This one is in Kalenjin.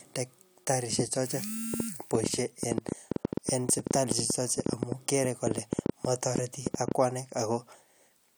daktarishek che boisie en, en sipitalishek chotocho amu kere kole matoreti akwanai ako